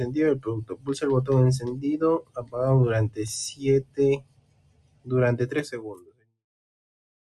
encendido el producto. Pulsa el botón encendido, apagado durante 7 durante 3 segundos. El indicador de estado